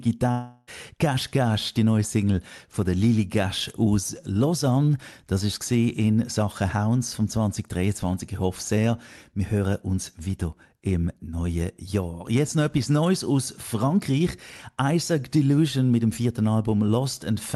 Tage. Gash Gash, die neue Single von der Lily Gash aus Lausanne. Das ist gesehen in Sachen Hounds vom 2023. Ich hoffe sehr, wir hören uns wieder im neuen Jahr. Jetzt noch etwas Neues aus Frankreich. Isaac Delusion mit dem vierten Album Lost and